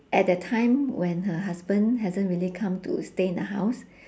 at that time when her husband hasn't really come to stay in the house